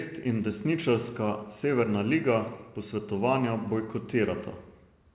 in desničarska Severna liga posvetovanja bojkotirata.